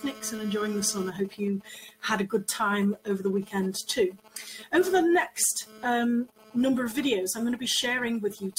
picnics and enjoying the sun. I hope you had a good time over the weekend too. Over the next um, number of videos, I'm going to be sharing with you